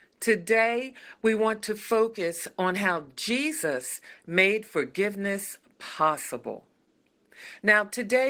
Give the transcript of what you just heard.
Today, we want to focus on how Jesus made forgiveness possible. Now, today